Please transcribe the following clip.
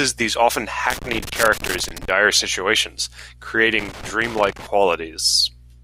these often hackneyed characters in dire situations, creating dream-like qualities.